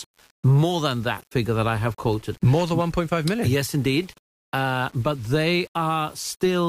more than that figure that I have quoted. More than 1.5 million. Yes, indeed. Uh, but they are still